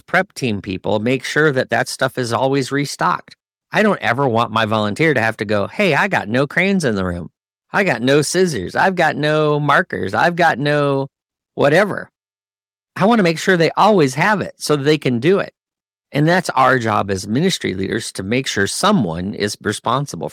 prep team people make sure that that stuff is always restocked. I don't ever want my volunteer to have to go, hey, I got no crayons in the room. I got no scissors. I've got no markers. I've got no whatever. I want to make sure they always have it so they can do it. And that's our job as ministry leaders to make sure someone is responsible